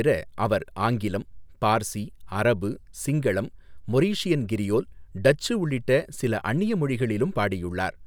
அவர் ஆங்கிலம், பார்சி, அரபு, சிங்களம், மொரீஷியன் கிரியோல், டச்சு உள்ளிட்ட சில அந்நிய மொழிகளிலும் பாடியுள்ளார்.